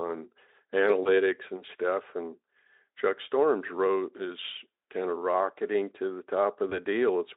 on analytics and stuff. And Chuck Stormes wrote is kind of rocketing to the top of the deal as